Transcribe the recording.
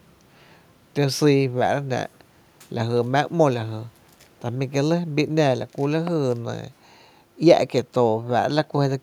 tǿ syy fáá’rá’ jnáá, lajy mⱥ ‘mo lajy t jmí’ kie lɇ, bii ‘náá la ku lay e nɇɇ iä’ kíe’ too fáá’ra´’ la ku je dse